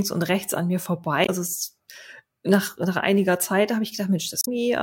und rechts an mir vorbei. Also es, nach, nach einiger Zeit habe ich gedacht, Mensch, das irgendwie,